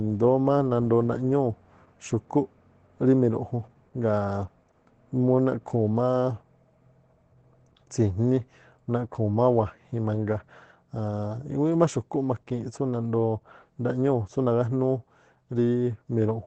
indóó má nandoo naꞌñúu̱ xu̱kúꞌ rí miruꞌjun, ngaa̱ múú naꞌkhuu̱n má tsi̱jní, naꞌkhuu̱n má wajin mangaa, i̱ꞌwíínꞌ má xu̱kúꞌ makiinꞌ tsú nandoo ndaꞌñuu̱ tsú nagájnúú rí miruꞌjun.